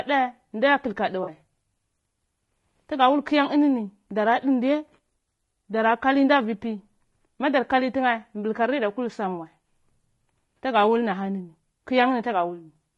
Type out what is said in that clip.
dae nda kl ka dwae tgawul kyan ini ni dara dndae dara kali ndae avi pi ma dar kali tnae blkar adita kur san wae tga wul ni ahani ni kyan ni tga wulni